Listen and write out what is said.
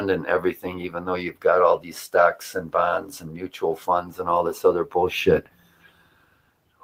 and everything, even though you've got all these stocks and bonds and mutual funds and all this other bullshit,